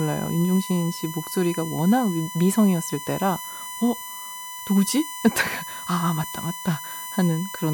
놀라요. 윤종신 씨 목소리가 워낙 미성이었을 때라 어? 누구지? 아 맞다 맞다 하는 그런